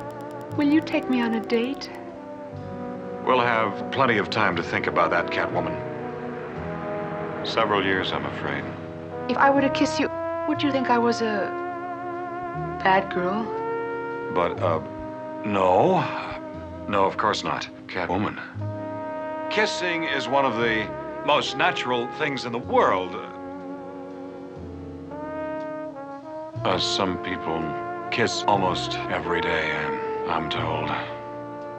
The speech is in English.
will you take me on a date? We'll have plenty of time to think about that, Catwoman. Several years, I'm afraid. If I were to kiss you, would you think I was a bad girl? But a uh, no. No, of course not. Catwoman. Kissing is one of the most natural things in the world. As uh, some people kiss almost every day, I'm told.